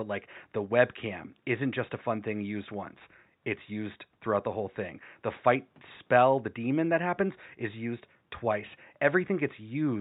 but like the webcam isn't just a fun thing used once. It's used throughout the whole thing. The fight spell, the demon that happens is used twice. Everything gets used